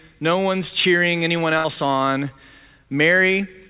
No one's cheering anyone else on. Mary